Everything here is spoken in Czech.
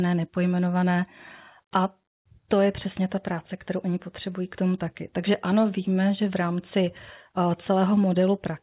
nepojmenované. A to je přesně ta práce, kterou oni potřebují k tomu taky. Takže ano, víme, že v rámci eh, celého modelu